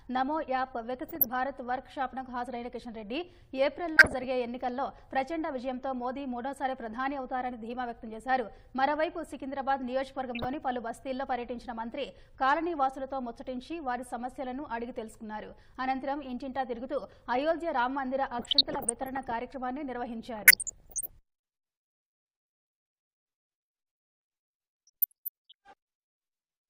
నమో app Viksit Bharat వర్క్ షాప్నకు హాజరైన కిషన్ రెడ్డి ఏప్రిల్లో జరిగే ఎన్నికల్లో ప్రచండ విజయంతో మోదీ మూడోసారి ప్రధాని అవుతారని ధీమా వ్యక్తం చేశారు మరోవైపు సికింద్రాబాద్ నియోజకవర్గంలోని పలు బస్తీల్లో పర్యటించిన మంత్రి కాలనీ వాసులతో ముచ్చటించి వారి సమస్యలను అడిగి తెలుసుకున్నారు అనంతరం ఇంటింటా తిరుగుతూ అయోధ్య రామ మందిర అక్షంతల వితరణ కార్యక్రమాన్ని నిర్వహించారు